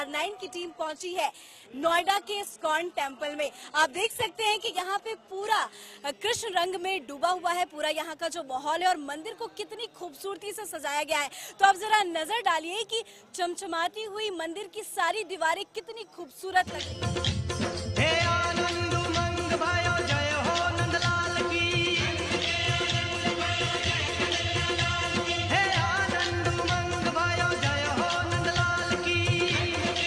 are nine की team पहुंची है नोएडा के स्कॉन टेम्पल में आप देख सकते हैं कि यहाँ पे पूरा कृष्ण रंग में डूबा हुआ है पूरा यहाँ का जो माहौल है और मंदिर को कितनी खूबसूरती से सजाया गया है तो आप जरा नजर डालिए की चमचमाती हुई मंदिर की सारी दीवारें कितनी खूबसूरत लग रही है